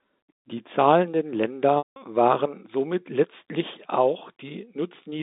Die zahlenden Ländern waren somit letztlich auch die Nutznießer